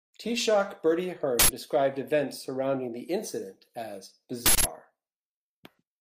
Taoiseach Bertie Ahern described events surrounding the incident as "bizarre".